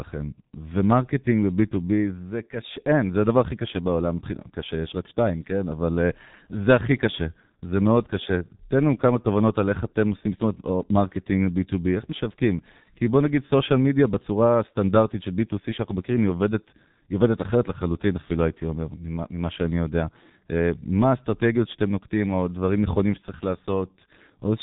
שלכם. ומרקטינג ו b 2 b זה קשה, אין, זה הדבר הכי קשה בעולם, קשה, יש רק שתיים, כן? אבל uh, זה הכי קשה. זה מאוד קשה. תן לנו כמה תובנות על איך אתם עושים, זאת אומרת, או מרקטינג B2B, איך משווקים. כי בוא נגיד סושיאל מדיה בצורה הסטנדרטית של B2C שאנחנו מכירים, היא עובדת, היא עובדת אחרת לחלוטין אפילו, הייתי אומר, ממה, ממה שאני יודע. אה, מה האסטרטגיות שאתם נוקטים, או דברים נכונים שצריך לעשות, או